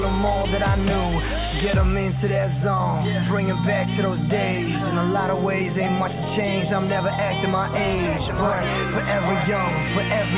them all that I knew. Get them into that zone. Bring bringing back to those days In a lot of ways ain't much changed I'm never acting my age But forever young For every